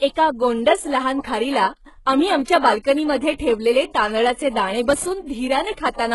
एका गोंडस लहान खारीला आम्ही आमच्या बाल्कनीमध्ये ठेवलेले तांदळाचे दाणे बसून धीराने खाताना